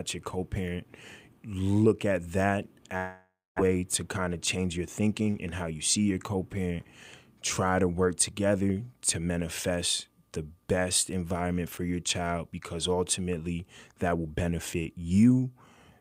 your co parent. Look at that way to kind of change your thinking and how you see your co parent. Try to work together to manifest the best environment for your child because ultimately that will benefit you,